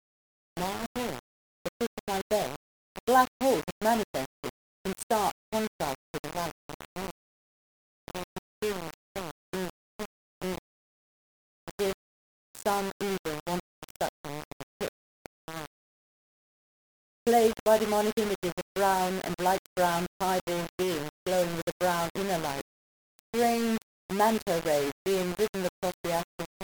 To my horror, at the foot of my bed, a black hole had manifested in stark contrast to the light in the room, and I could feel myself being pulled in, as if some evil wanted to suck me into the pits of hell. Plagued by demonic images of brown and light brown piebald beings glowing with a brown inner light strange manta rays being ridden across the astral